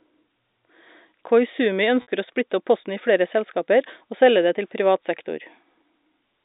Koizumi ønsker å splitte opp posten i flere selskaper og selge det til privat sektor.